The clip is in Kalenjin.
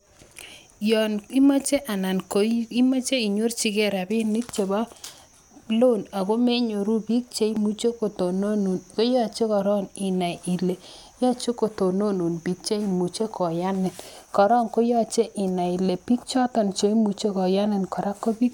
Yon imache anan koimache inyorchige rapinik chebo loan ago menyoru biik che imuchi kotononun, koyache korok inai ile yache kotononun biik che imuchi koyanin. Koron koyache inai ile biik choton che imuchi koyani kora ko biik